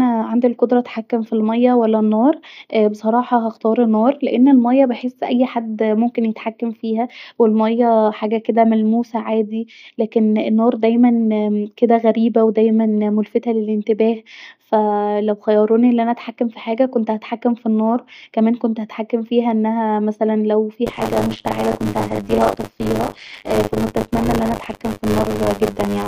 انا عندي القدره اتحكم في المايه ولا النار بصراخع هختار النار لأن المايه بحس أن اي حد ممكن يتحكم فيها و المايه حاجه كدا ملموسة عادي لاكن النار دايما كدا غريبه ودايما ملفته للإنتباه ف لو خيروني أن انا اتحكم في حاجه كنت هتحكم في النار كمان كنت هتحكم فيها انها مثلا أن لو في حاجه مشتعله كنت ههديها واطفيها ف كنت اتمني ان انا اتحكم في النار جدا يعني